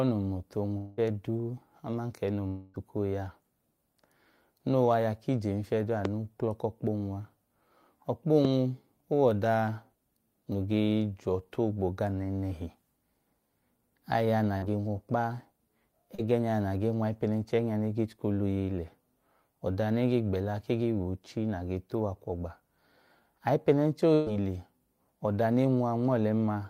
noo hum ọtu oonwu fiyẹ duu, aman ka ẹẹ noo hum koo ya a, noo wẹ aya ku ijen fiyẹ duu a, anu wẹ aya ku ọkpa oonwu a. Ọkpa oonwu, o wẹ ọda noo ge je ọtu oogbo gam nẹẹnẹhi. Aya nẹ a gee nwu ọkpa, ẹgẹẹ nẹ a chika oonwu ayipẹnẹnchẹ ẹgẹẹ nẹ e chika oola oyeyi lẹ. Ọda nẹ gee gbẹla ka e gee wẹ oochi nẹ a gee ta uwa kwu ọgba. Ayipẹnẹnchẹ ohile, ọda nẹ e nwu uwa nma ọlẹn ma,